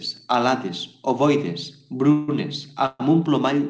alades, ovoides, brunes, amb un plomall